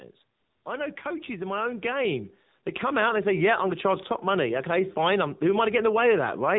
I know coaches in my own game. They come out and they say, Yeah, I'm going to charge top money. Okay, fine. I'm, who am I to get in the way of that, right?